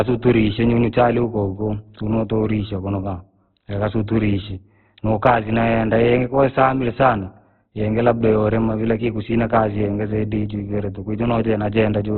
sisi turishe nyunyu chale hukohuko, jina turisha kunokangu lekasu turisha, nokazi nayenda hii ingekuwa samira sana. Yingi labda yarima vii lakini kusina kazi yingi zaidi ya iviri tuku hijo najo nayeenda